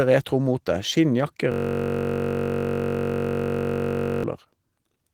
retromote, skinnjakker, underkjoler.